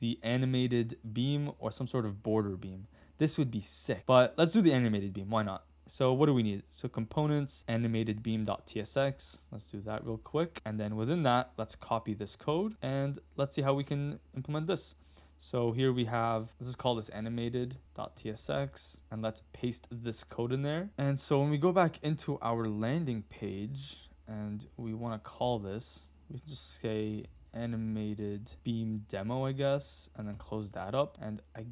the animated beam or some sort of border beam. This would be sick, but let's do the animated beam. Why not? So what do we need? So components, animated beam.tsx. Let's do that real quick. And then within that, let's copy this code and let's see how we can implement this. So here we have, let's just call this animated.tsx and let's paste this code in there. And so when we go back into our landing page and we want to call this, we can just say animated beam demo, I guess, and then close that up. And I